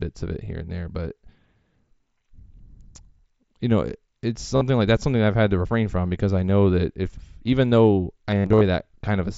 bits of it here and there, but you know, it, it's something like that's something I've had to refrain from because I know that if even though I enjoy that kind of